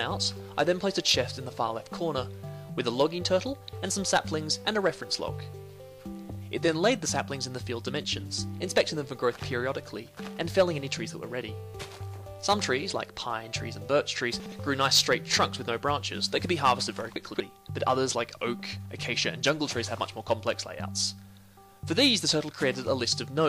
out, I then placed a chest in the far left corner, with a logging turtle and some saplings and a reference log. It then laid the saplings in the field dimensions, inspecting them for growth periodically, and felling any trees that were ready. Some trees, like pine trees and birch trees, grew nice straight trunks with no branches that could be harvested very quickly, but others, like oak, acacia, and jungle trees, have much more complex layouts. For these, the turtle created a list of nodes